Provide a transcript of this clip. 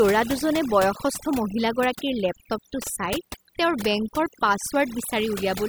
ল'ৰা দুজনে বয়সস্থ মহিলাগৰাকীৰ লেপটপটো চাই তেওঁৰ বেংকৰ পাছৱৰ্ড বিচাৰি উলিয়াবলৈ